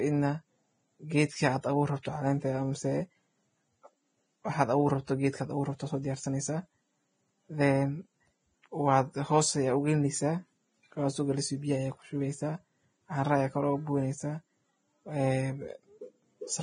Geedka uu abuurayo caleentiisa hoos ayuu u gelinayaa, biyo ayuu ku shubayaa, carro kor ugu shubayaa